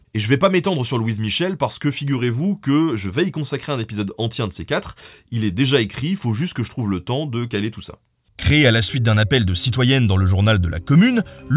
Et je vais pas m'étendre sur Louise Michel parce que figurez-vous que je vais y consacrer un épisode entier de ces quatre. Il est déjà écrit, il faut juste que je trouve le temps de caler tout ça. Créée à la suite d'un appel de citoyennes dans le journal de la commune,